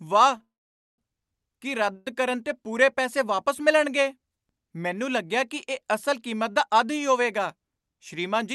ਵਾਹ! ਕੀ ਰੱਦ ਕਰਨ 'ਤੇ ਪੂਰੇ ਪੈਸੇ ਵਾਪਸ ਮਿਲਣਗੇ, ਮੈਨੂੰ ਲੱਗਿਆ ਕਿ ਇਹ ਅਸਲ ਕੀਮਤ ਦਾ ਅੱਧ ਹੀ ਹੋਵੇਗਾ। ਸ੍ਰੀਮਾਨ ਜੀ